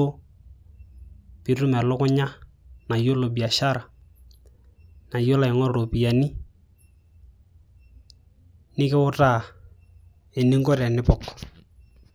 peitum elukunya nayiolo biashara nayiolo aing'oru iropiyiani nikiutaa eninko tenipok .